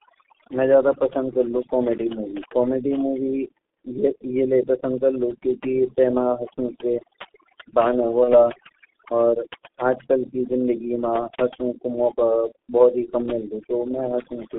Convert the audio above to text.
वनता इंसानो अप्रु-अप्रु नेचर वोंदु, मेते भाई कॉमेडी मूवी बोत अछि लगनी किलेकी वेमा हैसांडो वोंदु अर मेते ता हसंड अर लोगूते हसोंड़ भी ची अर मेते खुद देखण भी इनि लगन